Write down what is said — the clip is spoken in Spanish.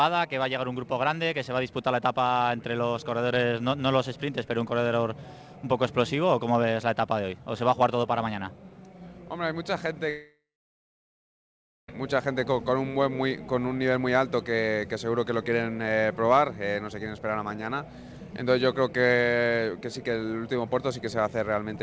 escapada, que va a llegar un grupo grande, que se va a disputar la etapa entre los corredores, no, los sprints, pero un corredor un poco explosivo? ¿O cómo ves la etapa de hoy? ¿O se va a jugar todo para mañana? Hombre, hay mucha gente mucha gente con, un, nivel muy alto que, seguro que lo quieren eh, probar, eh, no se quieren esperar a mañana. Entonces yo creo que, sí que el último puerto sí que se va a hacer realmente